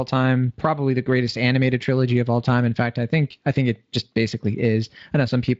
time, probably the greatest animated trilogy of all time. In fact, I think I think it just basically is. I know some people